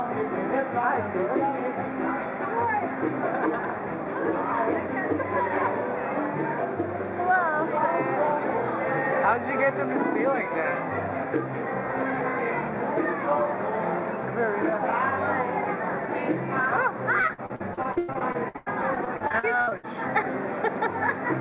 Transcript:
How'd you get them to stealing then? Come here, Rita. Ah!